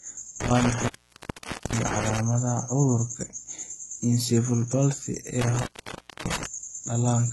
calaamadaha cudurka encephalopathy ee dhallaanka?